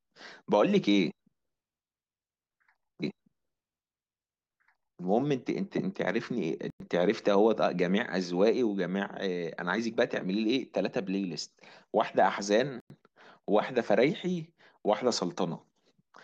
بقول لك إيه المهم انت انت انت عارفني انت عرفت اهو ده جميع اذواقي وجميع اه انا عايزك بقى تعملي لي ايه ثلاثه بلاي ليست واحده احزان واحده فرايحي واحده سلطنه